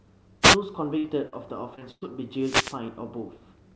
those convicted of the offence could be jailed fined or both